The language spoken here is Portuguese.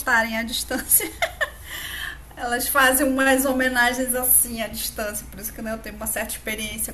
estarem à distância. Elas fazem umas homenagens assim à distância, por isso que né, eu tenho uma certa experiência